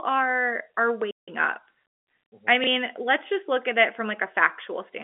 are are waking up. Mm-hmm. I mean, let's just look at it from like a factual